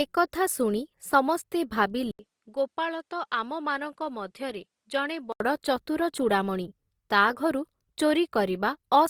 ଏ କଥା ଶୁଣି ସମସ୍ତେ ଭାବିଲେ ଗୋପାଳ ତ’ ଆମମାନଙ୍କ ମଧ୍ୟରେ ଜଣେ ବଡ଼ ଚତୁର ଚୂଡ଼ାମଣି, ତା’ ଘରୁ ଚୋରୀ କରିବା